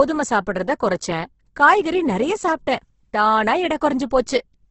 கோதுமை சாப்பிடறத குறைச்சேன், காய்கறி நிறைய சாப்பிட்டேன், தானா எடை குறைஞ்சு போச்சு.